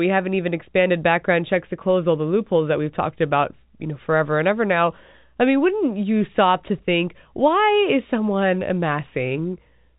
we haven't even expanded background checks to close all the loopholes that we've talked about you know forever and ever now i mean wouldn't you stop to think why is someone amassing